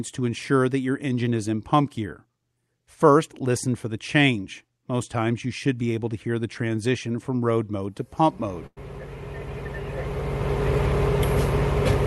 to ensure that your engine is in pump gear. First, listen for the change. Most times you should be able to hear the transition from road mode to pump mode.